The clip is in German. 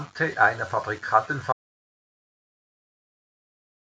einer Fabrikantenfamilie